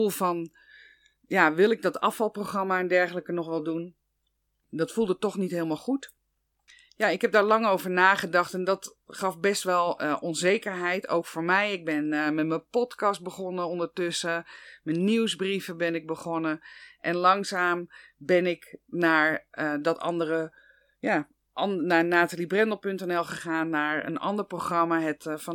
van: ja, wil ik dat afvalprogramma en dergelijke nog wel doen? Dat voelde toch niet helemaal goed. Ja, ik heb daar lang over nagedacht en dat gaf best wel onzekerheid, ook voor mij. Ik ben met mijn podcast begonnen ondertussen, mijn nieuwsbrieven ben ik begonnen. En langzaam ben ik naar dat andere ja, naar nataliebrendel.nl gegaan, naar een ander programma, het eh, van